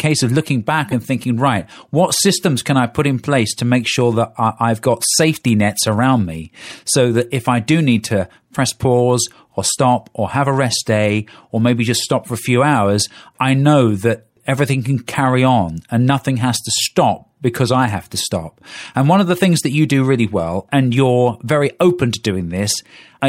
case of looking back and thinking, right, what systems can I put in place to make sure that I've got safety nets around me, so that if I do need to press pause or stop or have a rest day or maybe just stop for a few hours, I know that everything can carry on and nothing has to stop because I have to stop. And one of the things that you do really well, and you're very open to doing this, uh,